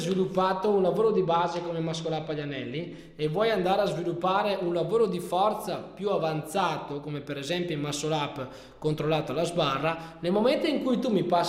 sviluppato un lavoro di base come mascolappa agli anelli e vuoi andare a sviluppare un lavoro di forza più avanzato come per esempio il muscle up controllato alla sbarra, nel momento in cui tu mi passi